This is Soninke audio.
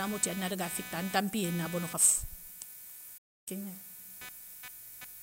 moti anadaga fité an tampiyé na bono khafou. ké gnani.